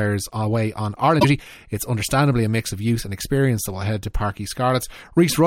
players away on Ireland duty, it's understandably a mix of youth and experience that will head to Parc y Scarlets. Rhys